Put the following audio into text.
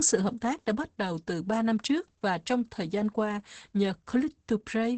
sự hợp tác đã bắt đầu từ 3 năm trước và trong thời gian qua nhờ Click to Pray